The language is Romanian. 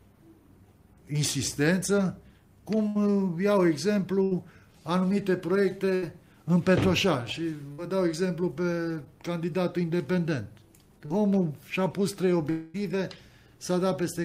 insistență, cum uh, iau exemplu anumite proiecte în Petroșa și vă dau exemplu pe candidatul independent. Omul și-a pus trei obiective, s-a dat peste